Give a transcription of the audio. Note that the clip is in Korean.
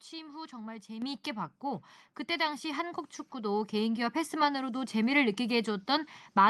취임 후 정말 재미있게 봤고 그때 당시 한국 축구도 개인기와 패스만으로도 재미를 느끼게 해줬던